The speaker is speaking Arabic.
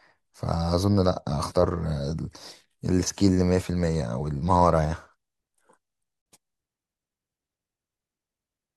فاظن لا اختار آه، ال- السكيل اللي 100% او المهاره يعني